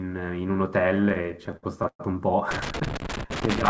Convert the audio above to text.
in un hotel e ci è costato un po', che già